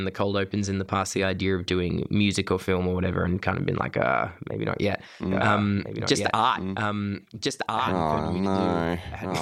the cold opens in the past the idea of doing music or film or whatever and kind of been like uh maybe not yet mm. um just art oh, no.